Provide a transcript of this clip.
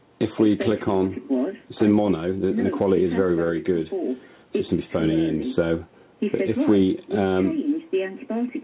if we click on, it's in mono. The, the quality is very very good. It's just going to be phoning in. So, but if we change